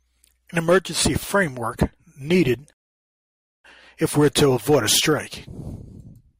An emergency framework needed if we’re to avoid a strike.